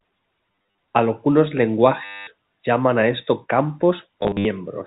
Algunos lenguajes llaman a esto "campos" o "miembros".